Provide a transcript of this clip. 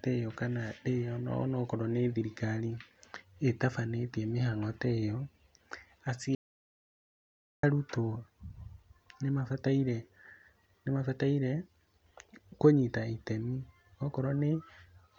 ta ĩyo, kana rĩrĩa onokorwo nĩ thirikari, ĩtabanĩtie mĩhango ta ĩyo, aciari arutwo nĩmabataire, nĩmabataire, kũnyita itemi. Okorwo nĩ